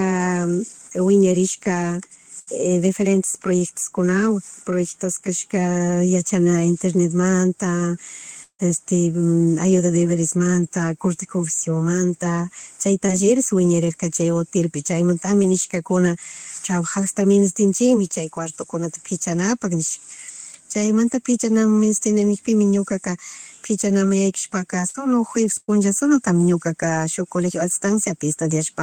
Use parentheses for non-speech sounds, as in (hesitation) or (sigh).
(hesitation) wiñarishka (noise) diferentes poryectoskunawan, poryectos kashka (noise) yachana internemanta, este ayuda deberesmanta, cortes confección manta, chay talleres wiñarirka chay hotelpi chaymantami nishkakuna, trabajagsta ministinchikmi chay cuartokunata pichanapak nishka, chaymanta pichanamun minishtimun nigpimi ñukaka pichanamun yaykushpaka solo juevespunlla solotammi ñukaka shuk colegio adistanciapi estuashpa